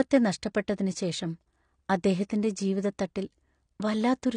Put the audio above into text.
നഷ്ടപ്പെട്ടതിനുശേഷം അദ്ദേഹത്തിൻ്റെ ജീവിതത്തട്ടിൽ വല്ലാത്തൊരു